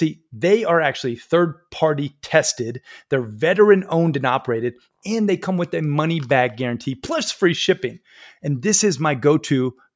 See, they are actually third party tested, they're veteran owned and operated, and they come with a money back guarantee plus free shipping. And this is my go to